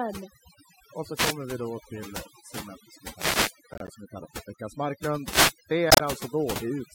Och så kommer vi då till segmentet som vi, kallas, äh, som vi kallar för veckans Marklund. Det är alltså då vi utser